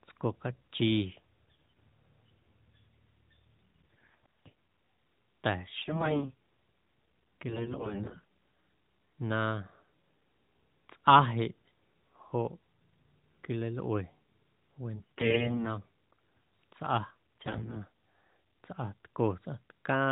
tsco cachi, ta̱xmeiiⁿ quilalꞌuenaꞌ na tsꞌa jeꞌ joꞌ quilalꞌue wendyee nnom tsꞌa chaꞌ na tsꞌatco tsꞌa tcaaⁿ,